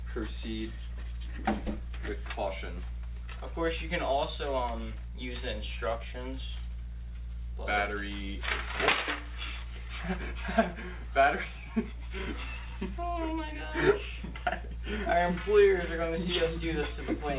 proceed with caution. Of course, you can also um, use the instructions. Battery. Battery. oh my gosh. Our employers are going to see us do this to the plane,